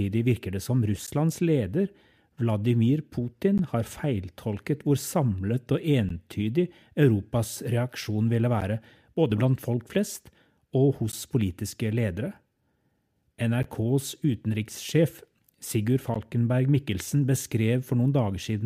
virker det som Russlands leder, Vladimir Putin, har feiltolket hvor samlet og entydig Europas reaksjon ville være, både blant folk flest og hos politiske ledere. NRKs utenrikssjef Sigurd Falkenberg Mikkelsen beskrev for noen dager siden